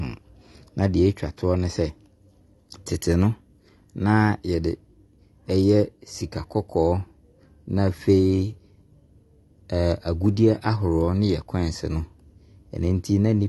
ho. Na deɛ ɛtwa toɔ ne sɛ, tete no na yɛde ɛyɛ sika kɔkɔɔ na afei ɛyɛ agudeɛ ahoroɔ na ɛyɛ coins no. Ɛno nti na